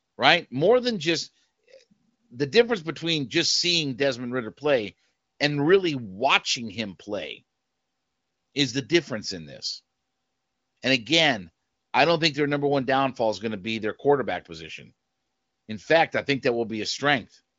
right? More than just the difference between just seeing Desmond Ridder play and really watching him play is the difference in this. And again, I don't think their number one downfall is going to be their quarterback position. In fact, I think that will be a strength.